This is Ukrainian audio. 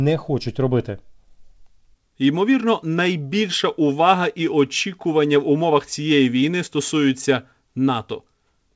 не хочуть робити. Ймовірно, найбільша увага і очікування в умовах цієї війни стосуються НАТО.